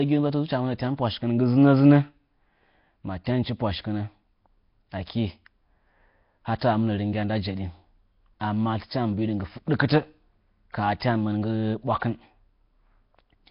gi ɨnzətə tsu hɨcha mɨnə tyan pwashin nggɨ zɨnə zɨnə ma tyanchi pwashkɨnə, akii hatə mɨnə rɨnya nda jeɗin amma tɨchi waa mbuɨdɨ nggɨ wadɨkɨn.